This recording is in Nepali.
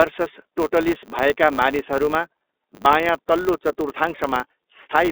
इन्भर्सस टोटलिस भएका मानिसहरूमा बायाँ तल्लो चतुर्थांशमा स्थायी